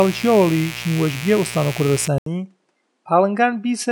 ساڵێکی وەڵی چنیوەشبیە ئوستانە کوردستانی پاڵنگان بیسەر